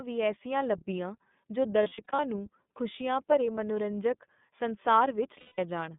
ਵੀ ਐੱਸੀਆਂ ਲੱਭੀਆਂ, ਜੋ ਦਰਸ਼ਕਾਂ ਨੂੰ ਖੁਸ਼ੀਆਂ ਭਰੇ ਮਨੋਰੰਜਕ ਸੰਸਾਰ ਵਿਚ ਜਾਣ.